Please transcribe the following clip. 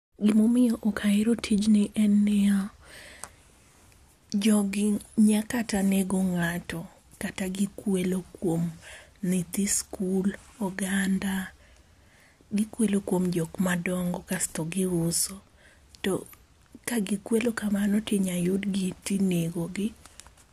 gima omiyo ok ahero tijni en niya, jogi nya kata nego ngato kata gikwelo kuom nyitho skul, oganda, gikwelo kuom jokma dongo kaito giuso. To ka gikwelo kamano tinyal yudgi tinego gi